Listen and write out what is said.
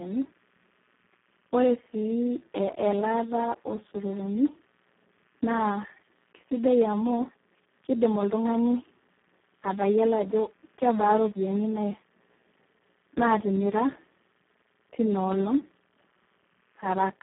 ore sii elaata, oosururuni naa kisidai amu, kidim oltungani atayiolo ajo kebaa iropiyiani, naatimira teina olong' araka.